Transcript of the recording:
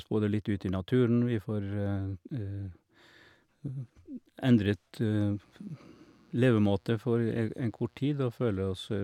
både litt ut i naturen, vi får endret levemåte for e en kort tid og føler oss